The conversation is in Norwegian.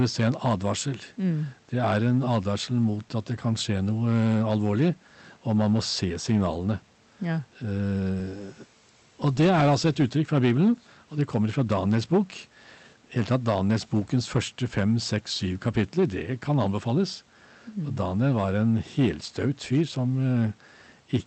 dere se en advarsel. Mm. Det er en advarsel mot at det kan skje noe eh, alvorlig, og man må se signalene. Ja. Uh, og det er altså et uttrykk fra Bibelen, og det kommer fra Daniels bok. Helt tatt Daniels bokens første fem, seks, syv kapitler, det kan anbefales. Mm. Og Daniel var en helstaut fyr som eh,